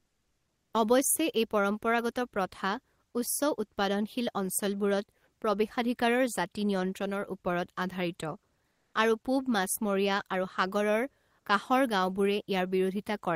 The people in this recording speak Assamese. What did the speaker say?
অৱশ্যে, এই পৰম্পৰাগত প্ৰথা উচ্চ উৎপাদনশীল অঞ্চলবোৰত প্ৰৱেশাধিকাৰৰ জাতি নিয়ন্ত্ৰণৰ ওপৰত আধাৰিত আৰু পূৱ মাছমৰীয়া আৰু সাগৰৰ কাষৰ গাওঁবোৰে ইয়াৰ বিৰোধিতা